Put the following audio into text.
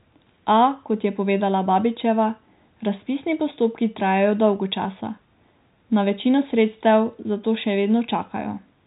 A, kot je povedala Babičeva, razpisni postopki trajajo dolgo časa, na večino sredstev zato še vedno čakajo.